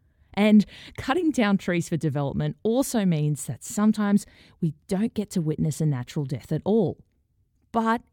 And cutting down trees for development also means that sometimes we don't get to witness a natural death at all. But